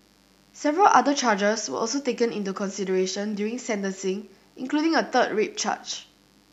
several other charges were also taken into consideration during sentencing including a third rape charge